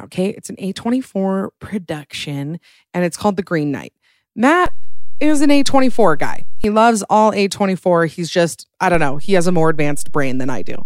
okay? It's an A24 production and it's called The Green Knight. Matt is an A24 guy. He loves all A24. He's just, I don't know, he has a more advanced brain than I do.